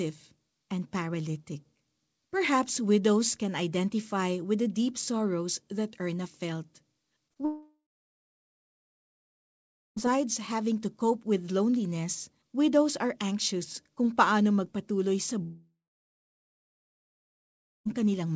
and paralytic. Perhaps widows can identify with the deep sorrows that Erna felt. besides having to cope with loneliness, widows are anxious kung paano magpatuloy sa ang kanilang